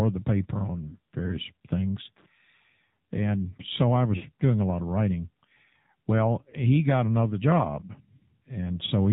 the paper on various things. And so I was doing a lot of writing. Well, he got another job. And so he